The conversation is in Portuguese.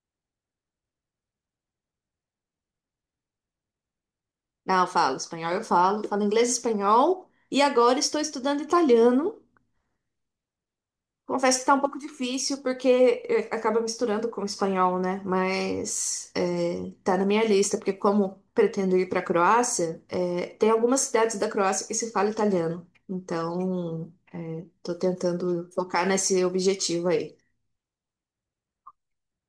Não, eu falo espanhol, eu falo, falo inglês, e espanhol e agora estou estudando italiano Confesso que tá um pouco difícil porque eh, acaba misturando com o espanhol, né? Mas eh, tá na minha lista, porque como pretendo ir para a Croácia, eh, tem algumas cidades da Croácia que se fala italiano. Então, eh, tô tentando focar nesse objetivo aí.